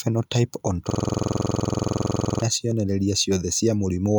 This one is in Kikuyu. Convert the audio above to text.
Phenotype Ontology na cionereria ciothe cia mũrimũ